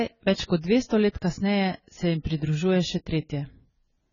več kot dvesto let kasneje, se jim pridružuje še tretje.